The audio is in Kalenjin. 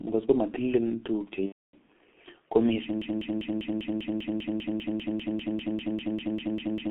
matililen tuguk che ko missing